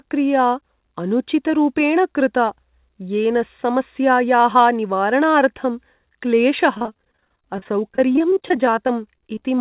प्रक्रिया अनुचितरूपेण कृता, येन समस्यायाः निवारणार्थं क्लेशः, असौकर्यं च जातम् इति